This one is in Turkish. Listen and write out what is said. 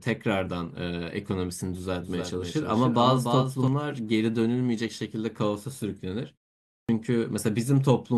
tekrardan e, ekonomisini düzeltmeye çalışır. Ama bazı toplumlar geri dönülmeyecek şekilde kaosa sürüklenir. çünkü mesela bizim toplumda